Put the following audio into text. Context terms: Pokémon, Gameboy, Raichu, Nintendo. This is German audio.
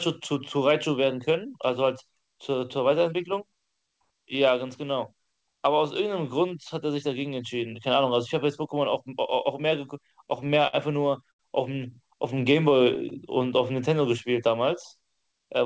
zu, zu Raichu werden können, also halt zur, zur Weiterentwicklung. Ja, ganz genau. Aber aus irgendeinem Grund hat er sich dagegen entschieden. Keine Ahnung. Also ich habe jetzt Pokémon auch, auch mehr gegu- auch mehr einfach nur auf dem, auf dem Gameboy und auf dem Nintendo gespielt damals, äh,